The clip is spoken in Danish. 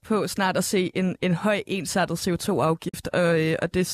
på snart at se en, en høj ensartet CO2-afgift, og, øh, og det,